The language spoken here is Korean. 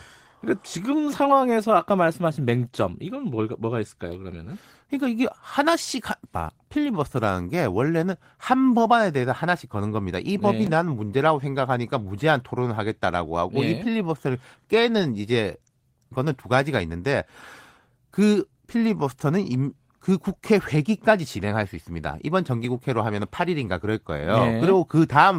그러니까 지금 상황에서 아까 말씀하신 맹점 이건 뭘, 뭐가 있을까요? 그러면은 그러니까 이게 하나씩 아, 필리버스터라는 게 원래는 한 법안에 대해서 하나씩 거는 겁니다. 이 법이 네. 난 문제라고 생각하니까 무제한 토론을 하겠다라고 하고 네. 이 필리버스터를 깨는 이제 거는 두 가지가 있는데 그 필리버스터는 임, 그 국회 회기까지 진행할 수 있습니다. 이번 정기국회로 하면 8일인가 그럴 거예요. 네. 그리고 그 다음